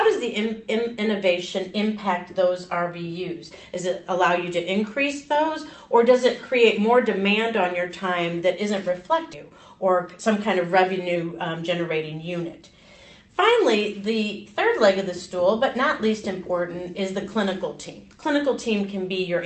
does the in, in, innovation impact those RVUs? Does it allow you to increase those, or does it create more demand on your time that isn't reflected or some kind of revenue um, generating unit? Finally, the third leg of the stool, but not least important, is the clinical team. clinical team can be your